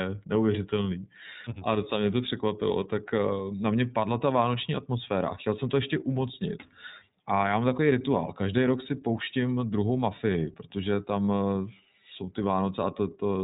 je neuvěřitelný mhm. a docela mě to překvapilo, tak eh, na mě padla ta vánoční atmosféra a chtěl jsem to ještě umocnit. A já mám takový rituál. Každý rok si pouštím druhou mafii, protože tam eh, jsou ty Vánoce a to, to,